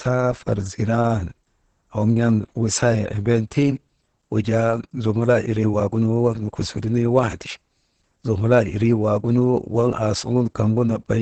saafar ziran, waŋ an wisaaye emben ti wujaa zumulan irii waŋgu waŋ nokosir nu wandi, zumulan irii waagunu waŋ aasuŋun kaŋgu nabayin